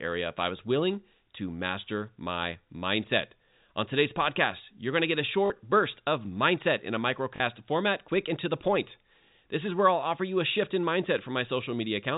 area if I was willing to master my mindset. On today's podcast, you're going to get a short burst of mindset in a microcast format, quick and to the point. This is where I'll offer you a shift in mindset from my social media accounts